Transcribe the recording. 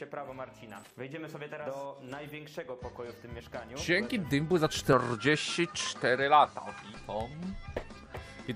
się prawo Marcina. Wejdziemy sobie teraz do największego pokoju w tym mieszkaniu. Dzięki Dymbu za 44 lata. Witam.